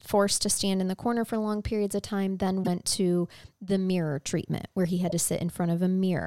forced to stand in the corner for long periods of time then went to the mirror treatment where he had to sit in front of a mirror.